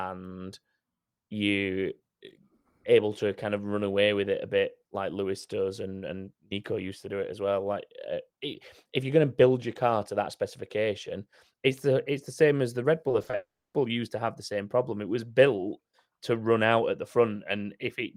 and you eh, able to kind of run away with it a bit like Lewis does and and Nico used to do it as well like uh, if you're going to build your car to that specification it's the it's the same as the Red Bull effect Bull used to have the same problem it was built to run out at the front. And if it